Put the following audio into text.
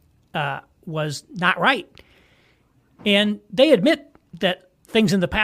uh, was not right. And they admit that things in the past